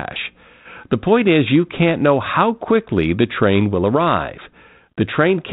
crash. The point is, you can't know how quickly the train will arrive. The train